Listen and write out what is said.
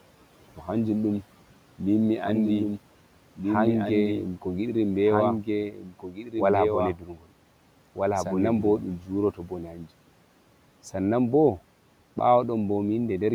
hanjum min mi adandi hage ko gidirmi bewa hanga wala bone ndurgol san nan bo dum juroto bone hanjum san nan bo bewa don bo bin deden